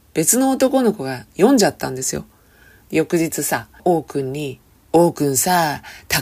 別の男の子が読んじゃったんですよ翌日さ王くんに「王くんさた